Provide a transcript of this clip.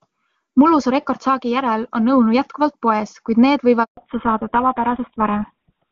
Mulluse rekordsaagi järel on õunu jätkuvalt poes, kuid need võivad otsa saada tavapärasest varem.